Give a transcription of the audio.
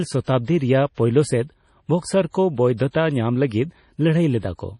ᱥᱚᱛᱟᱵᱽᱫᱤ ᱨᱮᱭᱟᱜ ᱯᱳᱭᱞᱳ ᱥᱮᱫ, ᱵᱚᱠᱥᱥᱟᱨ ᱠᱚ ᱵᱳᱭᱫᱷᱚᱛᱟ ᱧᱟᱢ ᱞᱟᱹᱜᱤᱫ ᱞᱟᱹᱲᱦᱟᱹᱭ ᱞᱮᱫᱟ ᱠᱚ ᱾